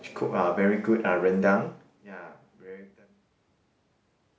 she cook ah very good ah Rendang ya very the smell will come